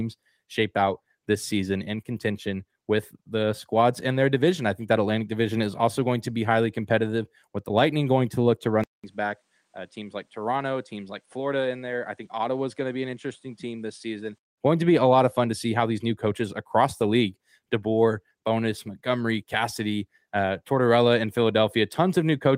shape out this season in contention with the squads in their division. I think that Atlantic division is also going to be highly competitive with the Lightning going to look to run things back. Uh, teams like Toronto, teams like Florida in there. I think Ottawa is going to be an interesting team this season. Going to be a lot of fun to see how these new coaches across the league DeBoer, Bowness, Montgomery, Cassidy, uh, Tortorella in Philadelphia. Tons of new